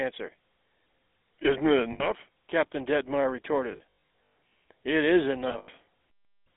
answer. Isn't it enough? Captain Detmar retorted. It is enough,